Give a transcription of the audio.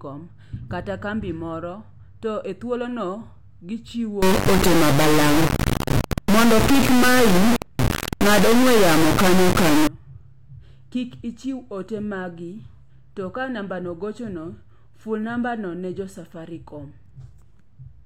kata kambi moro to ethuolo no gichiwo ote ma balang'. Mondo kik mayi, ng'ad ong'we yamo kanyo kanyo. Kik ichiw ote mag gi. To ka namba no ogocho no, full namba no ne jo Safaricom.